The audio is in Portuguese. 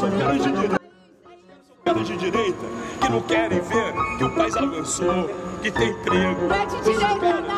São caras de caras de direita que não querem ver que o país avançou, que tem emprego. Não é de direita,